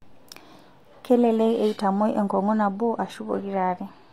kelek eitamoi enkongu nabo ashu pokira are